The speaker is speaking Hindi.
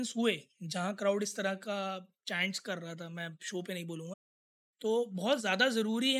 हुए जहाँ क्राउड इस तरह का चैंट्स कर रहा था मैं शो पे नहीं बोलूँगा तो बहुत ज़्यादा ज़रूरी है